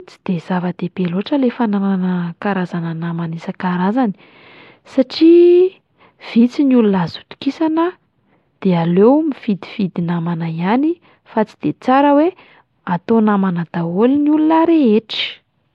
tsy de zava-dehibe loatra ny fananana karazana namana isan-karazany satria vitsy ny olona azo itokisana de aleo mifidifidy namana ihany fa tsy de tsara hoe atao namana daholo ny olona rehetra.